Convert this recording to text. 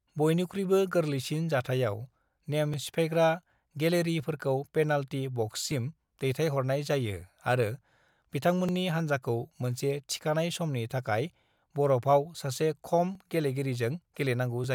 "बयनिख्रुयबो गोरलैसिन जाथायाव, नेम सिफायग्रा गेलेगिरिखौ पेनाल्टी बक्ससिम दैथायहरनाय जायो आरो बिथांमोन्नि हान्जाखौ मोनसे थिखानाय समनि थाखाय बरफाव सासे खम गेलेगिरिजों गेलेनांगौ